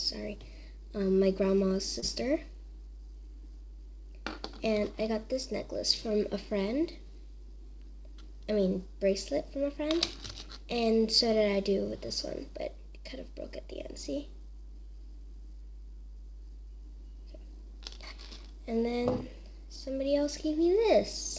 sorry, um, my grandma's sister and I got this necklace from a friend. I mean, bracelet from a friend. And so did I do with this one, but it kind of broke at the end, see? And then somebody else gave me this.